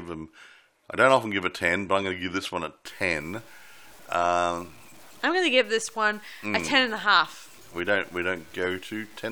them, I don't often give a 10, but I'm going to give this one a 10. Um, I'm going to give this one mm, a hmm. 10 and a half. We don't, we don't go to 10 and